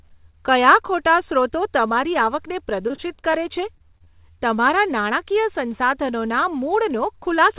કયા ખોટા સ્રોતો તમારી આવકને પ્રદૂષિત કરે છે? તમારા નાણાકીય સંસાધનોના મૂળનો ખુલાસો